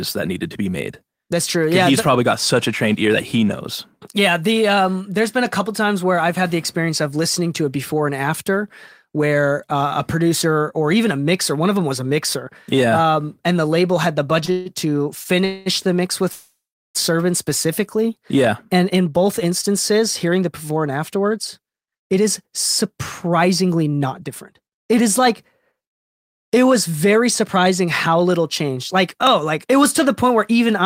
that needed to be made. That's true. Yeah, he's th- probably got such a trained ear that he knows. Yeah, the um, there's been a couple times where I've had the experience of listening to it before and after, where uh, a producer or even a mixer, one of them was a mixer, yeah, um, and the label had the budget to finish the mix with Serban specifically, yeah, and in both instances, hearing the before and afterwards, it is surprisingly not different. It is like it was very surprising how little changed. Like, oh, like it was to the point where even I,